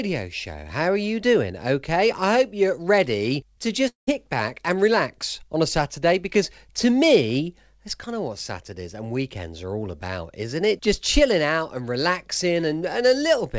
Radio Show. How are you doing? Okay, I hope you're ready to just kick back and relax on a Saturday because to me, that's kind of what Saturdays and weekends are all about, isn't it? Just chilling out and relaxing and, and a little